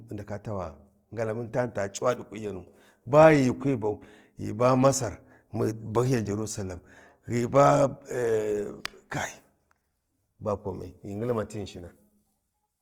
ndaka tawa’a ngalamun tani ta cuwa ɗi kunyaru baghi kwi bau ghi ba Masar bahyi yan Jarusalam ghi ba kai ba komai ghi ngilma to Ghinshina.